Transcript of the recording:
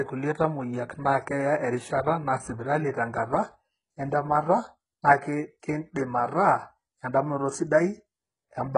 ilkulie tamoyiak, na keeya erishata na sipitali tenkata entemata na kindim ataa endamunoto sidai